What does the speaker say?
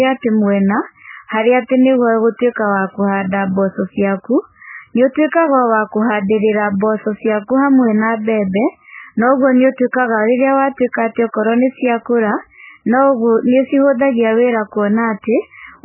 atĩ mwena, harĩa atĩ nĩho ũgũtuĩka wa kũhanda mboco ciaku, nĩ ũtuĩkaga wakũhandĩrĩra mboco ciaku hamwe na mbembe, noguo nĩ ũtuĩkaga rĩrĩa watuĩka atĩ okorwo nĩ ciakũra, noguo nĩ cihũthagia wĩra kuona atĩ,